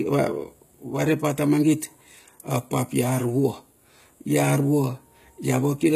vare pa ta mangit, apap iar vua, iar vua, ia vakilang